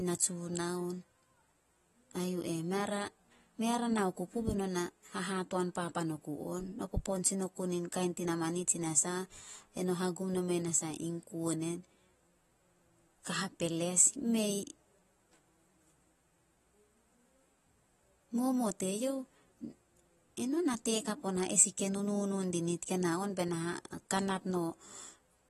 Natsunaon. A yu eh, meara- meara na oku puh be nona hahatoan papan oku on. No popon sin oku nin kain tin namani tsi nasah. Eno hangum nomei nasah in kuo nen. Ka hapeles, mei. Momuo teyouh, eno nate hakap onah esih ke nunu dinit ke na on be na kanat